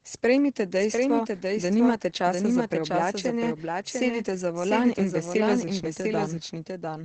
Sprejmite dejstvo, da nimate časa za preoblačenje, sedite za volan in veselo začnite dan!